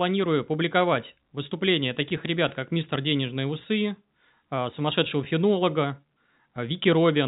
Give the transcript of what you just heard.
планирую публиковать выступления таких ребят, как мистер Денежные Усы, э, сумасшедшего фенолога, э, Вики Робин,